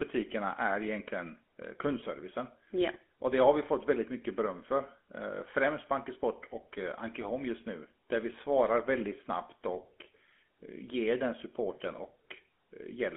butikerna är egentligen kundservicen. Yeah. Och det har vi fått väldigt mycket beröm för. Främst på Anki Sport och Anki Home just nu där vi svarar väldigt snabbt och eh, ger den supporten och eh, hjälpen